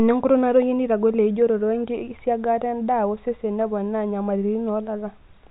ena enkutuk natoyio, naitagol eijoroto wenkisiagata enda oosesn neponaa nyamaliritn oolala.